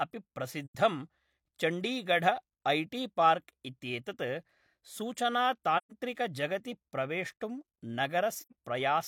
अपि प्रसिद्धं Chandigarh I T park इत्येतत् सूचनातान्त्रिकजगति प्रवेष्टुं नगरस्य प्रयासः